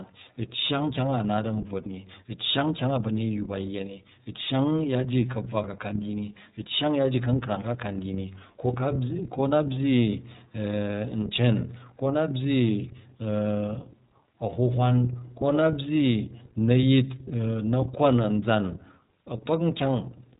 u̱ cyang nkyang a̱ naat n bvwot i u cyang nkyang a ba̱nyeyyu ba yya ni, u̱ cyang yya ji ka̱bvwa ka kau dyyi ni u cyang yya ji ka̱nkrang ka ka ndyyi ni, ko ka byyi, ko na byyi na̱yit na̱kon, anzan a̱kpak nkyang,